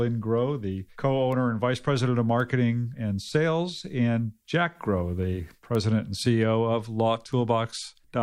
Lynn Groh, the co owner and vice president of marketing and sales, and Jack Groh, the president and CEO of lawtoolbox.com.